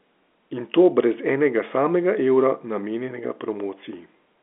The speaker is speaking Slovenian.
In to brez enega samega evra, namenjenega promociji.